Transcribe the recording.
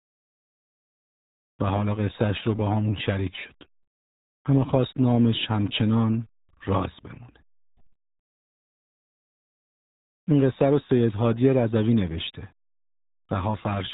و حالا قصهش رو با همون شریک شد اما خواست نامش همچنان راز بمونه این قصه رو سید هادی رضوی نوشته رها فرشاد